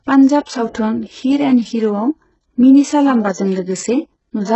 पान्जाब सावथुन हीर एन्ड हीर'आव मिनिषा लांबाजों लोगोसे